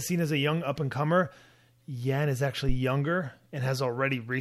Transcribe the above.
seen as a young up and comer Yan is actually younger and has already reached